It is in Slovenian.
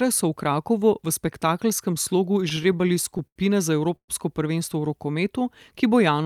so v Krakovu v spektakelskem slogu izžrebali skupine za evropsko prvenstvo v rokometu, ki bo